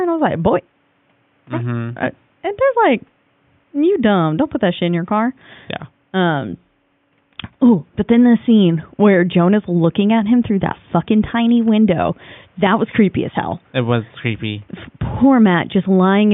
and I was like, boy, mm-hmm. I, I, and they're like, "You dumb! Don't put that shit in your car." Yeah. Um. Oh, but then the scene where Jonah's looking at him through that fucking tiny window, that was creepy as hell. It was creepy. F- poor Matt just lying